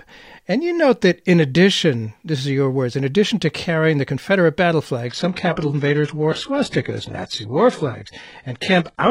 And you note that in addition, this is your words, in addition to carrying the Confederate battle flag, some Capitol invaders wore swastikas, Nazi war flags, and Camp